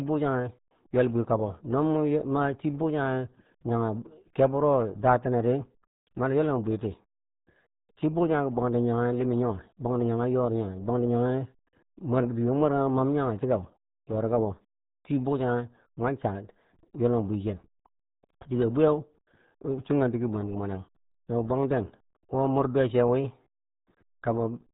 bwo chonnyeu yel bwikabo no mun ma ti bwo channye yam nye kebo wuro dateneri mami mwo lan buti, ti bwo channye ki bwan ten yamnge limi nyo, ki bwanten yannye limi nye, ki bwanten dike mwa mwarang chekeu mwo man yannye chiker yori kabo, ti bwa channye mwancha yal mwen bwi ken, dike bwiyeu chunkanchi ki mwanki mwanne na bi bwanten mudduwe cheu wi kambo